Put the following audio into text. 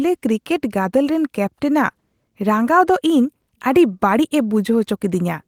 Cricket ᱜᱟᱫᱮᱞ ᱨᱮᱱ ᱠᱮᱯᱴᱮᱱᱟᱜ ᱨᱟᱸᱜᱟᱣ ᱫᱚ ᱤᱧ ᱟᱹᱰᱤ ᱵᱟᱹᱲᱤᱡᱽ ᱮ ᱵᱩᱡᱷᱟᱹᱣ ᱟᱪᱚ ᱠᱤᱫᱤᱧᱟ ᱾